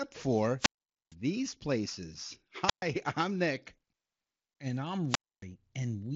for these places. Hi, I'm Nick. And I'm Roy, and